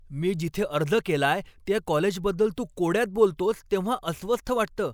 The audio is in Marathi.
मी जिथे अर्ज केलाय त्या कॉलेजबद्दल तू कोड्यात बोलतोस तेव्हा अस्वस्थ वाटतं.